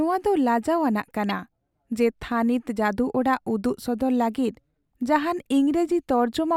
ᱱᱚᱶᱟ ᱫᱚ ᱞᱟᱡᱟᱣ ᱟᱱᱟᱜ ᱠᱟᱱᱟ ᱡᱮ ᱛᱷᱟᱹᱱᱤᱛ ᱡᱟᱹᱫᱩ ᱚᱲᱟᱜ ᱩᱫᱩᱜ ᱥᱚᱫᱚᱨ ᱞᱟᱹᱜᱤᱫ ᱡᱟᱦᱟᱱ ᱤᱝᱨᱮᱡᱤ ᱛᱚᱨᱡᱚᱢᱟ